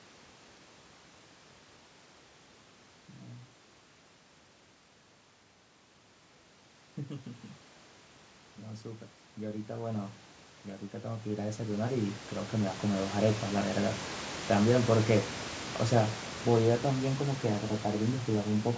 No, no, súper. Y ahorita, bueno, y ahorita tengo que ir a desayunar y creo que me voy a comer dos arepas, la verdad. También porque, o sea, voy a también como que a tratar de investigar un poco